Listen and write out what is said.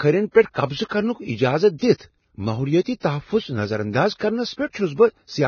ذخیرن پیٹھ قبضہٕ کرنک اجازت دتھ ماحولیٲتی تحفظ نظر انداز کرنس پیٹھ چھُس بہ